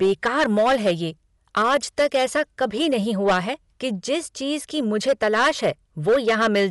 बेकार मॉल है ये। आज तक ऐसा कभी नहीं हुआ है कि जिस चीज़ की मुझे तलाश है, वो यहाँ मिल